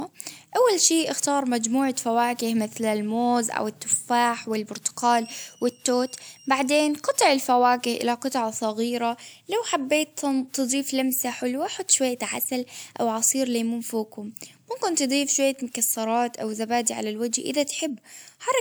أول شي أختار مجموعة فواكه متل الموز، أو التفاح، والبرتقال والتوت، بعدين قطع الفواكه إلى قطعة صغيرة، لو حبيت تضيف لمسة حلوة حط شوية عسل أو عصير ليمون فوقهم، ممكن تضيف شوية مكسرات أو زبادي على الوجه، إذا تحب حركي